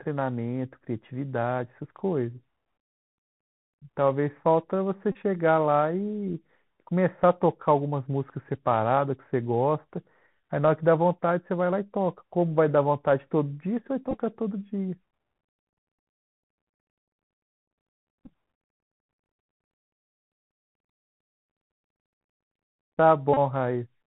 treinamento, criatividade, essas coisas. Talvez falta você chegar lá e começar a tocar algumas músicas separadas que você gosta. Aí na hora que dá vontade, você vai lá e toca. Como vai dar vontade todo dia, você vai tocar todo dia. Tá bom, Raiz.